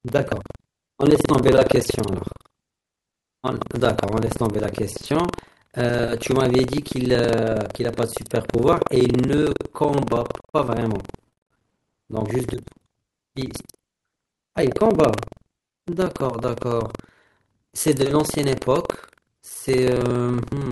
D'accord. On laisse tomber la question alors. On- D'accord, on laisse tomber la question. Euh, tu m'avais dit qu'il euh, qu'il n'a pas de super pouvoir et il ne combat pas vraiment. Donc juste de... il- Ah, il combat. D'accord, d'accord. C'est de l'ancienne époque. C'est euh,